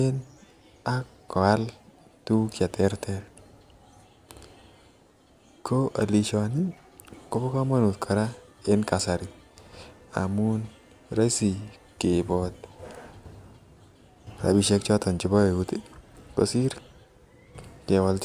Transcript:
ak koa tukuk cheterter ko olishini Kobo komonut koraa en kasar roisi keibi rabishek choton chebo eut tii kosir kewolchi